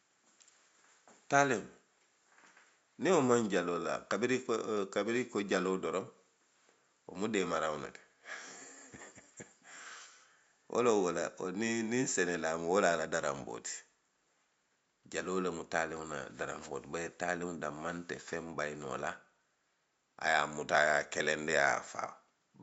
Taaliŋo, niŋ womaŋ jaloo laa. kabiriŋ foloo, kabiriŋ i ko jaloo doroŋ. wo mu deemaraŋo le ti. Wo loŋ, wo le ye. niŋ, niŋ senelaa mu, wo loŋ a la daranboo ti. Jaloo loŋ taaliŋo la daranboo ti. Mee taaliŋo danmaa te feŋ bayi noo la, a ye a muta, a ye a kelendi, a ye a faa.